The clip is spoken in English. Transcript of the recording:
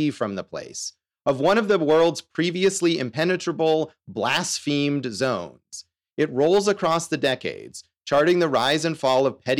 from the place of one of the world's previously impenetrable, blasphemed zones. It rolls across the decades, charting the rise and fall of petty